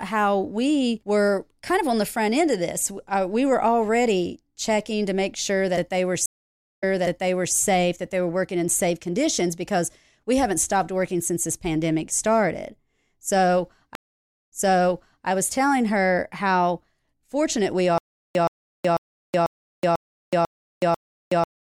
how we were kind of on the front end of this. Uh, we were already checking to make sure that they were safe, that they were working in safe conditions because we haven't stopped working since this pandemic started. So I was telling her how fortunate we are